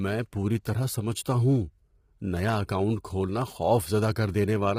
میں پوری طرح سمجھتا ہوں۔ نیا اکاؤنٹ کھولنا خوف زدہ کر دینے والا